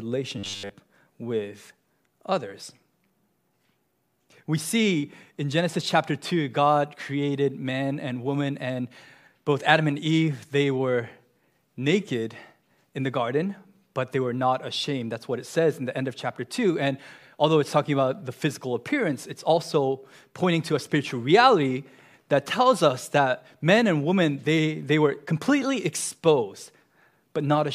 relationship with others. We see in Genesis chapter 2, God created man and woman, and both Adam and Eve, they were naked in the garden, but they were not ashamed. That's what it says in the end of chapter 2. And although it's talking about the physical appearance, it's also pointing to a spiritual reality that tells us that men and women, they, they were completely exposed, but not